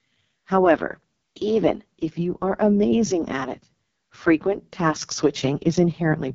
However, even if you are amazing at it, frequent task switching is inherently